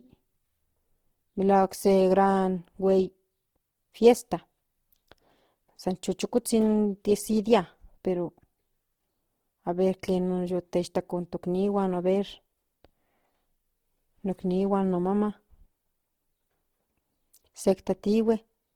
melahuak se gran guei fiesta san chukukuzhin yes sen dia pero aver tlen nono to techtako non no iknihuan aver no maman